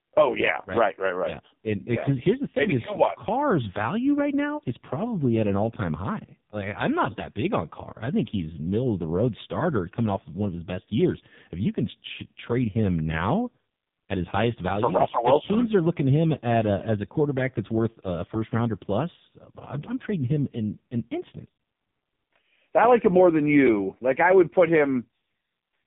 Oh yeah, right, right, right. right. Yeah. And because yeah. here's the thing: Maybe is Carr's value right now is probably at an all-time high. Like I'm not that big on Carr. I think he's middle of the road starter, coming off of one of his best years. If you can ch- trade him now at his highest value, if, teams are looking him at a, as a quarterback that's worth a first rounder plus, I'm, I'm trading him in an instant. I like him more than you. Like I would put him